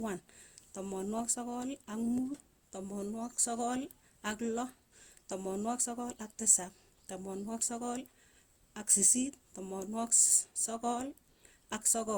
ang'wan, tamanwogik sogol ak muut, tamanwogik sogol ak loo, tamanwogik sogol ak tisap, tamanwogik sogol ak sisiit, tamanwogik sogol ak sogol.